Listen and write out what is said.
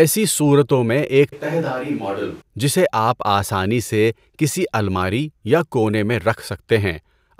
ایسی صورتوں میں ایک تہہ دھاری ماڈل جسے آپ آسانی سے کسی الماری یا کونے میں رکھ سکتے ہیں